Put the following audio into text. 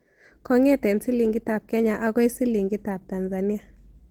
Kong'eten silingiitab kenya agoi silingiitab tanzania